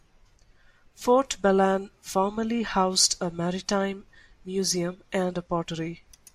Fort Belan formerly housed a maritime museum and a pottery.